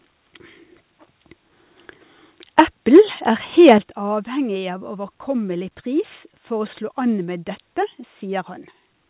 Apple er helt avhengig av overkommelig pris for å slå an med dette , sier han.